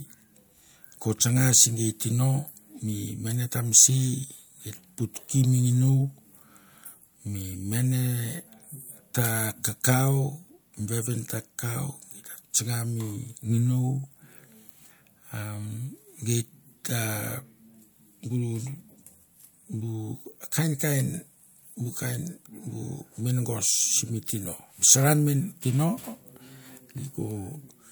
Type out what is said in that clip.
ko tsanga simi tino, mi mene ta mesai, at putki mi nginou, mi mene ta kakau, vevin ta kakau gi ta tsanga mi nginou, a gei t pulul bu kain kain bu kain bu mingos simi tino, sa ian tino.